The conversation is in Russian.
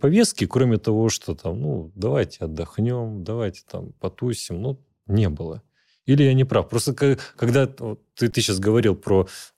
повестки, кроме того, что там, ну, давайте отдохнем, давайте там потусим, ну, не было. Или я не прав? Просто когда ты, ты сейчас говорил про